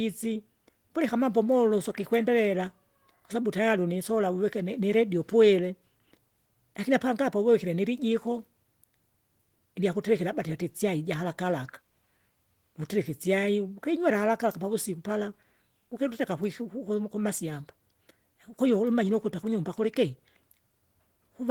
sisi, pulika amambo moloswe kikwendelela, kwasabu tayari ulinisola wuvike ni- niredio upwire. Lakini apangi apo uwikire nilijiko, ilyakuterekera labda tyati isyai ijaharaka haraka, wutereka isyai, ukinywera haraka pavusiku pala, ukiluteka kwiku kuku kumasyamaba, kwahiyo ulumanyire ukute kunyumba kulikei,